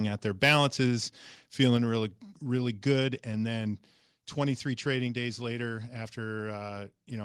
at their balances, feeling really, really good. And then 23 trading days later, after, uh, you know,